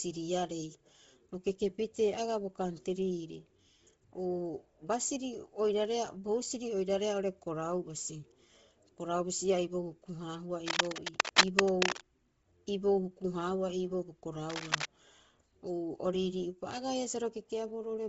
husiriarei. O kekepitee agaa bo kantriri. Basiri bo husiri oiraareha oo'ore koraabasi. Koraabasi a i boou hukuhaahua ii'boo bo korauaro. O riirii upa agaa sa ro kekeaboo roo'ore